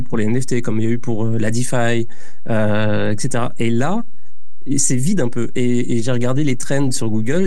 pour les NFT, comme il y a eu pour la DeFi, etc. Et là, c'est vide un peu. Et, j'ai regardé les trends sur Google.